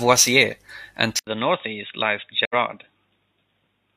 Lavoisier, and to the northeast lies Gerard.